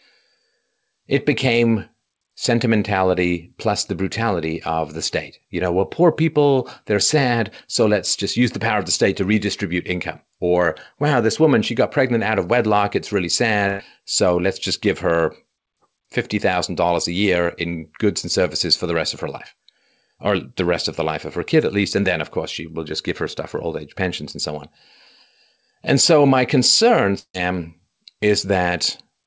it became sentimentality plus the brutality of the state. You know, well, poor people, they're sad, so let's just use the power of the state to redistribute income. Or, wow, this woman, she got pregnant out of wedlock, it's really sad, so let's just give her $50,000 a year in goods and services for the rest of her life. Or the rest of the life of her kid, at least. And then, of course, she will just give her stuff for old age pensions and so on. And so, my concern, Sam, is that